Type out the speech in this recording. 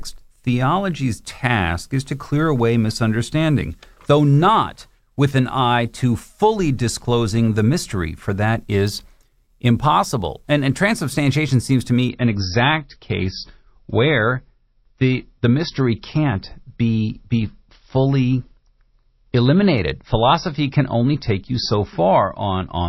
theology's task is to clear away misunderstanding, though not with an eye to fully disclosing the mystery, for that is impossible. And, and transubstantiation seems to me an exact case where the the mystery can't be be fully eliminated. Philosophy can only take you so far on on